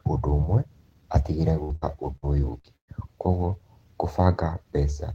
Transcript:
ũndũ ũmwe atigĩre gwĩka ũndũ ũyũ ũngĩ. Koguo gũbanga mbeca